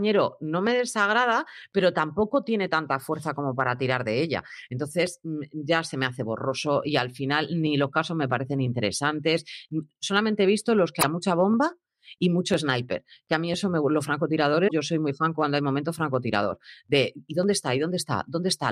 compañero no me desagrada, pero tampoco tiene tanta fuerza como para tirar de ella. Entonces mm, ya se me hace borroso y al final ni los casos me parecen interesantes. Mm, solamente he visto los que mucha bomba y mucho sniper. Que a mí eso me los francotiradores, yo soy muy fan cuando hay momento francotirador. De ¿y dónde está? ¿Y dónde está? ¿Dónde está